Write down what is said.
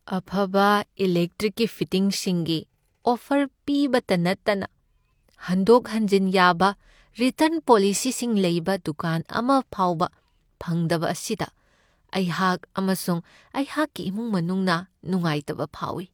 ꯑꯐꯕ ꯏꯂꯦꯛꯇ꯭ꯔꯤꯛꯀꯤ ꯐꯤꯇꯤꯡꯁꯤꯡꯒꯤ ꯑꯣꯐꯔ ꯄꯤꯕꯇ ꯅꯠꯇꯅ ꯍꯟꯗꯣꯛ ꯍꯟꯖꯤꯟ ꯌꯥꯕ ꯔꯤꯇꯔ꯭ꯟ ꯄꯣꯂꯤꯁꯤꯁꯤꯡ ꯂꯩꯕ ꯗꯨꯀꯥꯟ ꯑꯃ ꯐꯥꯎꯕ ꯐꯪꯗꯕ ꯑꯁꯤꯗ ꯑꯩꯍꯥꯛ ꯑꯃꯁꯨꯡ ꯑꯩꯍꯥꯛꯀꯤ ꯏꯃꯨꯡ ꯃꯅꯨꯡꯅ ꯅꯨꯡꯉꯥꯏꯇꯕ ꯐꯥꯎꯢ꯫